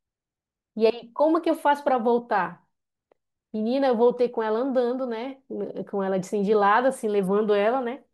E aí, como que eu faço pra voltar? Menina, eu voltei com ela andando, né? Com ela assim, de lado, assim, levando ela, né?